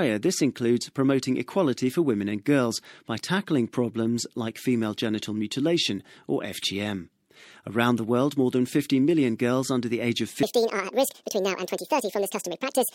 this includes promoting equality for women and girls by tackling problems like female genital mutilation, or FGM. Around the world, more than 50 million girls under the age of 15 are at risk between now and 2030 from this customary practice,